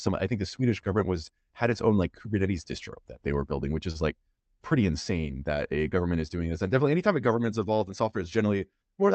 some. I think the Swedish government was had its own like Kubernetes distro that they were building, which is like pretty insane that a government is doing this. And definitely, anytime a government's involved in software, is generally more of